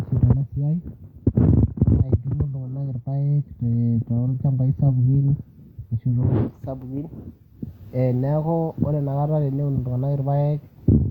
naitiship tena siai naa etuuno iltung'anak irpaek tolchambai sapukin ashu too sapukin, ee neeku ore inakata teneun iltung'anak irpaek